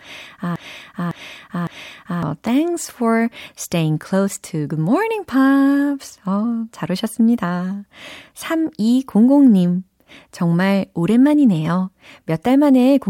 Thanks for staying close to Good Morning Pops. 어, 잘 오셨습니다. 3200님. 정말 오랜만이네요. 몇 달 만에